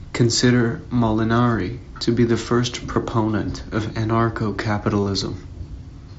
consider Molinari to be the first proponent of anarcho-capitalism.